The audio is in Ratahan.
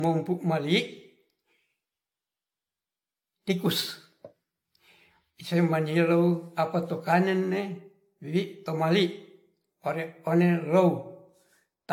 rumompu mali tikus semanilow apato kanen nee wii towali ore onerou